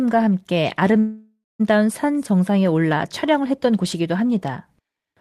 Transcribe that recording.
함께 아름다운 산 정상에 올라 촬영을 했던 곳이기도 합니다.